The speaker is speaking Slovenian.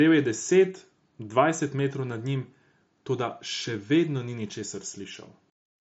je deset, dvajset metrov nad njim, toda še vedno ni ničesar slišal.